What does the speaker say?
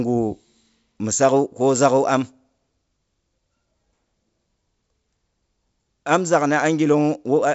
gu mi sakgwu ko zaghu am. Am zak ni angilongwu, bung